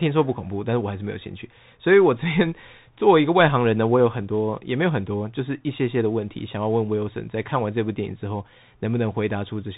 听说不恐怖，但是我还是没有兴趣。所以，我这边作为一个外行人呢，我有很多，也没有很多，就是一些些的问题，想要问 Wilson，在看完这部电影之后，能不能回答出这些